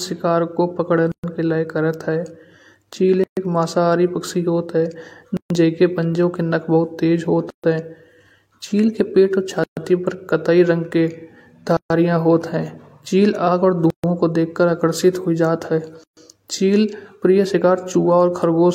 शिकार को पकड़न के लया करत ह। चीळ एक माशहारी पक्षी होत ह जिके पंजो के नाक भोतेज होत ह। चीळ के पेट और छातियों पर कत्थई रंग के धारिया होत ह। चीळ आग और धुएं को देख के आकर्षित होई जात ह। चीळ का प्रिय शिकार चूहा और खरगोश